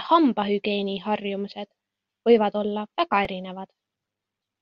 hambahügieeniharjumused võivad olla väga erinevad.